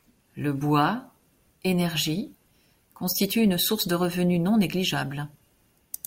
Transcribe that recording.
Le bois énergie constitue une source de revenus non négligeable.